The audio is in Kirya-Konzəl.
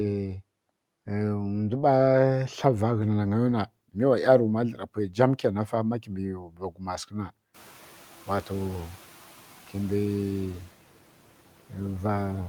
ndwu ɓana tla va ka ghǝna nagai wu na mi wa ˈyarughuma dlǝra mbwu jam kyaina fa ma mbǝ va gwuma sǝghǝ na wato kimbi rǝ va